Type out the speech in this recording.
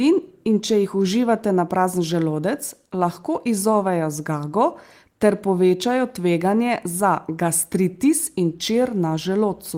in če jih uživate na prazen želodec, lahko izzovejo zgago ter povečajo tveganje za gastritis in čir na želodcu.